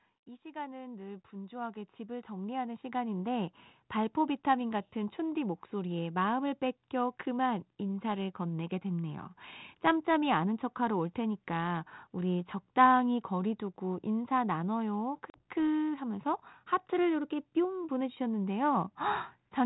이 시간은 늘 분주하게 집을 정리하는 시간인데 발포 비타민 같은 춘디 목소리에 마음을 뺏겨 그만 인사를 건네게 됐네요. 짬짬이 아는 척하러 올 테니까 우리 적당히 거리 두고 인사 나눠요. 크크 하면서 하트를 이렇게 뿅 보내주셨는데요.